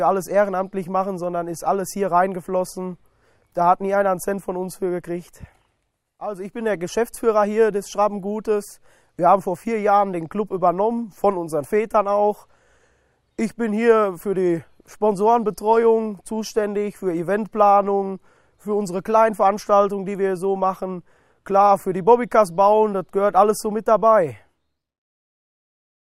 wir alles ehrenamtlich machen, sondern ist alles hier reingeflossen. Da hat nie einer einen Cent von uns für gekriegt. Also ich bin der Geschäftsführer hier des Schrabbengutes. Wir haben vor vier Jahren den Club übernommen, von unseren Vätern auch. Ich bin hier für die Sponsorenbetreuung zuständig, für Eventplanung, für unsere Kleinveranstaltungen, die wir so machen. Klar, für die Bobbycars bauen, das gehört alles so mit dabei.